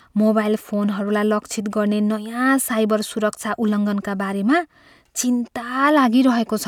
Mobile फोनहरूलाई लक्षित गर्ने नयाँ साइबर सुरक्षा उल्लङ्घनका बारेमा चिन्ता लागिरहेको छ।